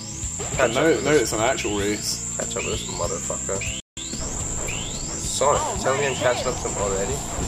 Catch now, now it's an actual race. Catch up with this motherfucker. Sonic, oh, tell me I'm catching up to him already.